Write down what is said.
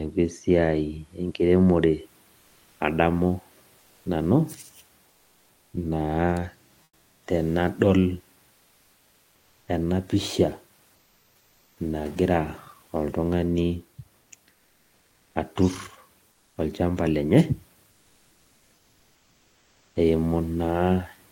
esiai enkiremore naa adamu nanu tanadol enapisha nagira oltungani atur olchamba lenye eimu naa